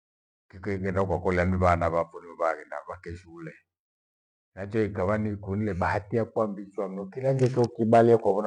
Kiko igenda ukakulia nivana waponi wabari na bhaghenda wakeshule nacho ikawani ikunile bahati ya kuambishwa mno kila njitu kibali ya kubuna